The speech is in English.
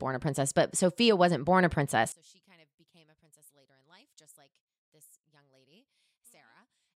born a princess, but Sofia wasn't born a princess. So she kind of became a princess later in life, just like this young lady, mm-hmm. Sarah. Mm-hmm.